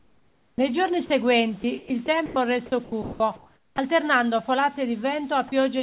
Nei giorni seguenti, il tempo resto cupo, alternando folate di vento a piogge